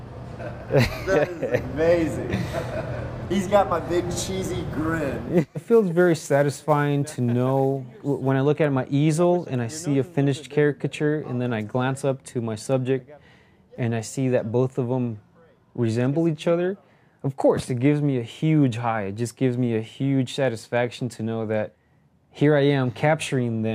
that is amazing. He's got my big cheesy grin. It feels very satisfying to know when I look at my easel and I see a finished caricature and then I glance up to my subject and I see that both of them resemble each other. Of course, it gives me a huge high. It just gives me a huge satisfaction to know that here I am capturing